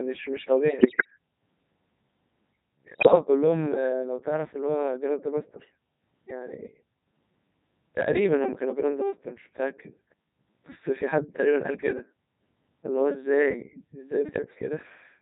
مش مش طبيعي اه كلهم آه، لو تعرف اللي هو جراند باستر يعني تقريبا هما كانوا جراند باستر مش متأكد بس في حد تقريبا قال كده اللي هو ازاي ازاي بتعمل كده